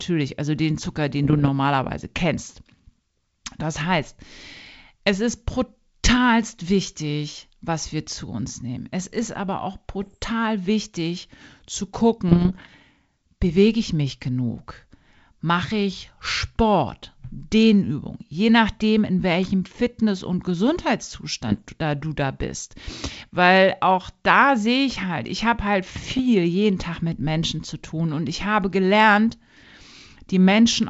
natürlich? Also den Zucker, den du normalerweise kennst. Das heißt, es ist brutalst wichtig, was wir zu uns nehmen. Es ist aber auch brutal wichtig zu gucken, bewege ich mich genug? Mache ich Sport, Dehnübung, je nachdem, in welchem Fitness- und Gesundheitszustand da du da bist. Weil auch da sehe ich halt, ich habe halt viel jeden Tag mit Menschen zu tun und ich habe gelernt, die Menschen